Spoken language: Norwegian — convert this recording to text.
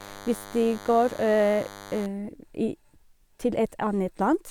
Hvis de går i til et annet land.